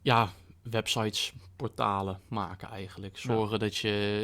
Ja, websites, portalen maken eigenlijk. Zorgen dat je